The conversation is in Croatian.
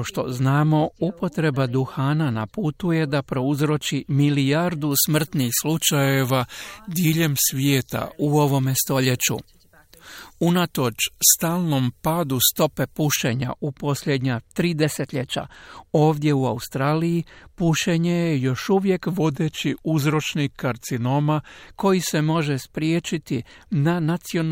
što znamo, upotreba duhana naputuje da prouzroči milijardu smrtnih slučajeva diljem svijeta u ovome stoljeću. Unatoč stalnom padu stope pušenja u posljednja tri desetljeća, ovdje u Australiji pušenje je još uvijek vodeći uzročnik karcinoma koji se može spriječiti na nacionalnoj